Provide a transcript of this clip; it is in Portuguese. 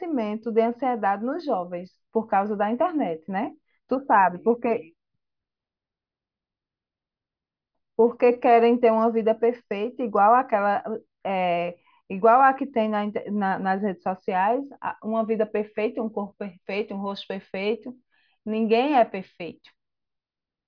crescimento de ansiedade nos jovens por causa da internet, né? Tu sabe, porque porque querem ter uma vida perfeita, igual àquela, é, igual a que tem na inte- na- nas redes sociais, a- uma vida perfeita, um corpo perfeito, um rosto perfeito. Ninguém é perfeito,